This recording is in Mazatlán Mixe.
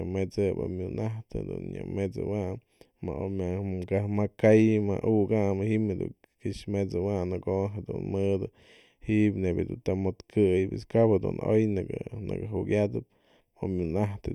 met'sëwany oy madunäjtë nya met'sëwany, ma oy najk mja ka'ay ja u'ukäm ji'im je kyëx met'sëwany në ko'o jedun mëdë ji'ib nebya dun të majkëyën pues kaba dun oy naka naka yukyatëp oy mëdunajtë